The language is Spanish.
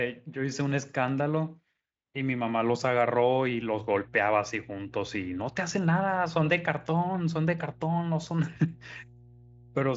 yo hice un escándalo y mi mamá los agarró y los golpeaba así juntos y no te hacen nada, son de cartón, son de cartón, no son. Pero